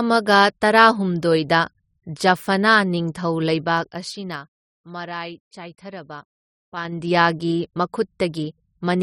ꯑꯃꯒ ꯇꯔꯥꯍꯨꯝꯗꯣꯢꯗ ꯖꯥꯐꯅꯥ ꯅꯤꯡꯊꯧ ꯂꯩꯕꯥꯛ ꯑꯁꯤꯅ ꯃꯔꯥꯏ ꯆꯥꯏꯊꯔꯕ ꯄꯥꯟꯗ꯭ꯌꯥꯒꯤ ꯃꯈꯨꯠꯇꯒꯤ ꯃꯅꯤꯡ